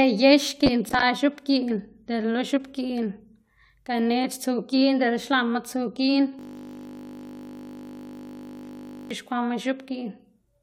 Lëꞌ yex xkiꞌn tsaꞌ x̱ubgiꞌn del lo x̱ubgiꞌn ganeꞌc̲h̲ tsu giꞌn, dela xlaꞌnma tsu giꞌn ix̱uxkwaꞌma x̱ubgiꞌn.